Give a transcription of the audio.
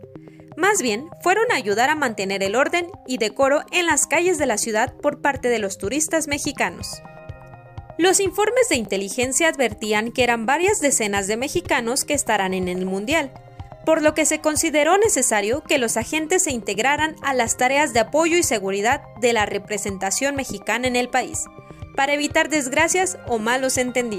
Más bien, fueron a ayudar a mantener el orden y decoro en las calles de la ciudad por parte de los turistas mexicanos. Los informes de inteligencia advertían que eran varias decenas de mexicanos que estarán en el Mundial, por lo que se consideró necesario que los agentes se integraran a las tareas de apoyo y seguridad de la representación mexicana en el país, para evitar desgracias o malos entendidos.